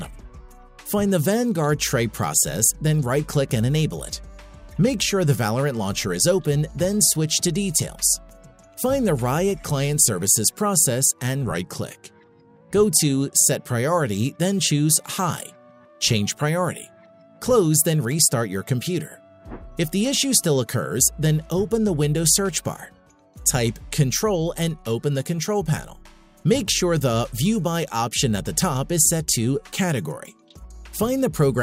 Find the Vanguard tray process, then right-click and enable it. Make sure the Valorant launcher is open, then switch to Details. Find the Riot Client Services process and right-click. Go to Set Priority, then choose High. Change priority. Close, then restart your computer. If the issue still occurs, then open the Windows search bar. Type Control and open the Control panel. Make sure the View By option at the top is set to Category. Find the program